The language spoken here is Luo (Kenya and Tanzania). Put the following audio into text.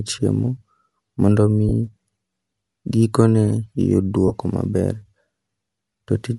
chiemo. Mondo omi iyud dwoko maber,